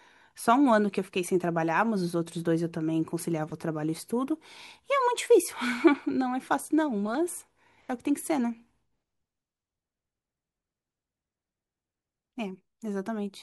só um ano que eu fiquei sem trabalhar, mas os outros dois eu também conciliava o trabalho e o estudo. E é muito difícil, não é fácil não, mas é o que tem que ser, né? É, exatamente.